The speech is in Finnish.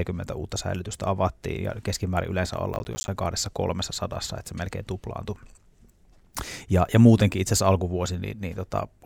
uutta säilytystä avattiin ja keskimäärin yleensä ollaan oltu jossain kolmessa sadassa, että se melkein tuplaantui ja, ja muutenkin itse asiassa alkuvuosi, niin, niin tota,